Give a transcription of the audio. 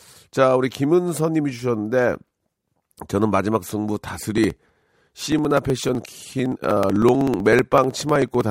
자, 우리 김은선님이 주셨는데 저는 마지막 승부 다스리 시문화 패션 아, 롱 멜빵 치마 입고